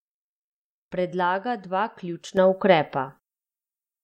Predlaga dva ključna ukrepa.